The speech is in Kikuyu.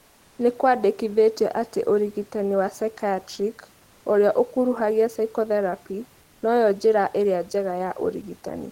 Nĩkwendekithĩtio atĩ ũrigitani wa psychiatric ( ũrĩa ũkuruhagia psychotherapy) noyo njĩra ĩrĩa njega ya ũrigitani